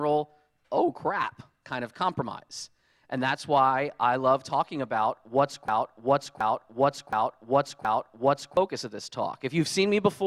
oh crap, kind of compromise. And that's why I love talking about what's quote focus of this talk. If you've seen me before,